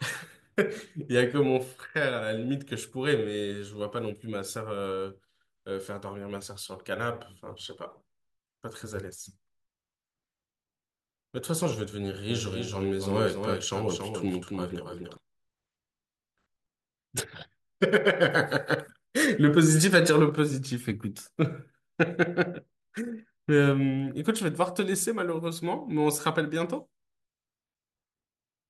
Il y a que mon frère, à la limite, que je pourrais, mais je vois pas non plus ma sœur, euh, euh, faire dormir ma sœur sur le canapé. Enfin, je sais pas. Pas très à l'aise. Mais de toute façon, je vais devenir riche, j'aurai une grande maison avec plein de chambres et puis tout le monde pourra venir en même temps. Le positif attire le positif, écoute. Euh, écoute, je vais devoir te laisser malheureusement, mais on se rappelle bientôt.